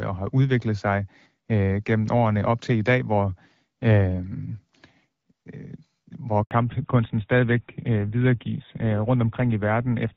og har udviklet sig øh, gennem årene op til i dag, hvor Øhm, øh, hvor kampkunsten stadigvæk øh, videregives øh, rundt omkring i verden, efter